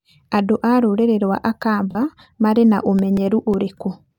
Andũ a rũrĩrĩ rwa Akamba marĩ na ũmenyeru ũrĩkũ?